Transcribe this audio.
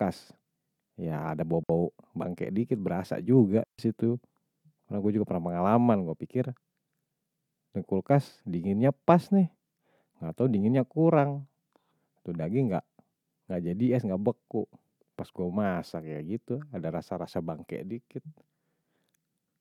ya ada bau-bau bangkek dikit berasa juga situ pernah gue juga pernah pengalaman gue pikir di kulkas dinginnya pas nih nggak tau dinginnya kurang tuh daging nggak jadi es nggak beku pas gue masak kayak gitu ada rasa-rasa bangkek dikit.